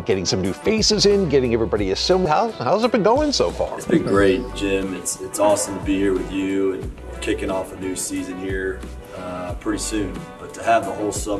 getting some new faces in, getting everybody assimilated. How, how's it been going so far? It's been great, Jim. It's, it's awesome to be here with you and kicking off a new season here uh, pretty soon. But to have the whole summer